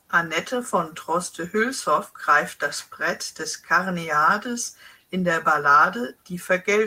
Annette von Droste-Hülshoff greift das Brett des Karneades in der Ballade "Die Vergeltung"